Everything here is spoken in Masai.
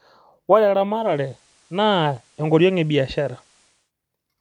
ore eramatae naa enkoriong e biashara